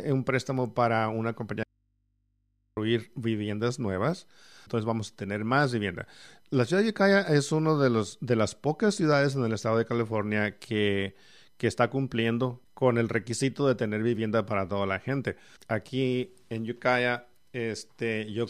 eh, un préstamo para una compañía construir viviendas nuevas. Entonces vamos a tener más vivienda. La ciudad de Ukiah es una de, los, de las pocas ciudades en el estado de California que, que está cumpliendo con el requisito de tener vivienda para toda la gente. Aquí en Ukiah este, yo